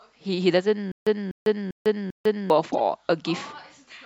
he he doesn't paper for a gift